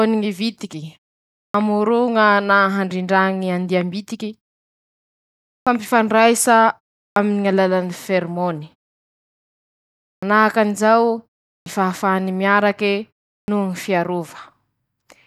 hisitrihany ñy biby sasany mba hiarovany ñ'ainy<ptoa>: -Ñy fampiasany ñy fofo mantse e na foty, -Ñy fampiasany ñy hery na ñy hazo<ptoa>, -Ñy fampiasany ñy loko,